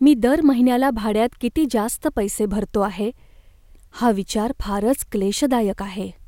मी दर महिन्याला भाड्यात किती जास्त पैसे भरतो आहे हा विचार फारच क्लेशदायक आहे.